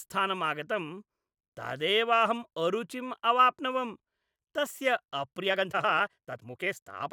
स्थानम् आगतम् तदैवाहम् अरुचिं अवाप्नवम्। तस्य अप्रियगन्धः तत् मुखे स्थापयितुमेव